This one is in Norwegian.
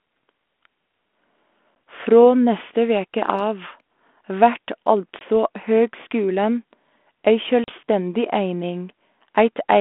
Frå neste veke av vert altså høgskulen ei sjølvstendig eining, eit